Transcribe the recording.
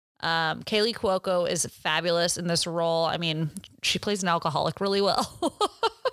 Um, Kaley Cuoco is fabulous in this role. I mean, she plays an alcoholic really well.